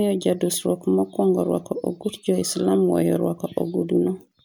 jadusruok mokuongo rwako ogut jo-Islam weyo rwako ogudu no